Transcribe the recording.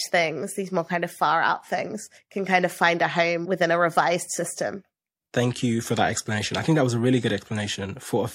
things, these more kind of far out things, can kind of find a home within a revised system. Thank you for that explanation. I think that was a really good explanation for a